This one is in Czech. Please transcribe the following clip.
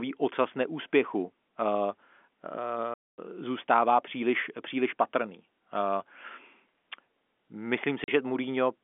ocas neúspěchu uh, uh, zůstává příliš, příliš patrný. Uh, Myslím si, že Mourinho